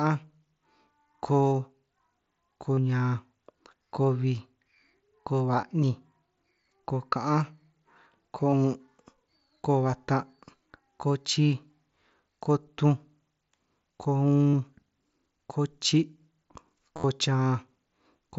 ka'anj, ko, ko ñan, ko bij, ko ba'ninj, ko ka'anj, ko 'un', ko batan', ko chij, ko tunj, ko un, ko chi', ko chan, ko